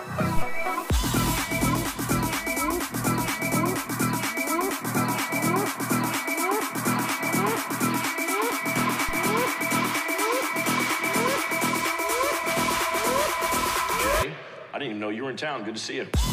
I didn't even know you were in town. Good to see you.